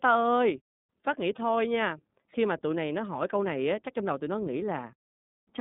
ta ơi phát nghĩ thôi nha khi mà tụi này nó hỏi câu này á chắc trong đầu tụi nó nghĩ là chắc